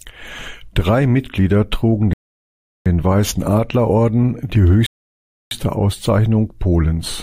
Drei Mitglieder trugen den Weißen Adler-Orden, die höchste Auszeichnung Polens.